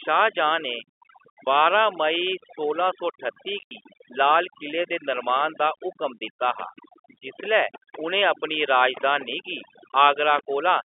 शाह्‌जहां ने बारां मई सोलां सौ ठत्ती गी लाल क़िले दे निर्माण दा हुकम दित्ता हा, जिसलै उʼनें अपनी राजधानी गी आगरा कोला